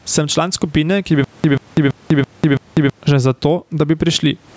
Sem član skupine, ki bi že za to, da bi prišli.